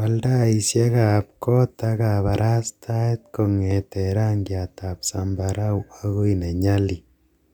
wal taisiek ab koot ab kabarastaet konyeten rangiat ab zambarau agoi nenyalil